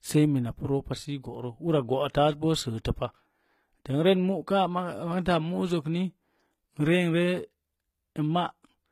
sai mina pu roopa ura góottaz bo sətəpa de n ren mu'ka makaranta mu'uzzək ni n re n